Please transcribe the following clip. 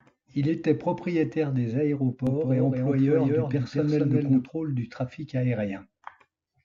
Il était propriétaires des aéroports et employeur du personnel de contrôle du trafic aérien.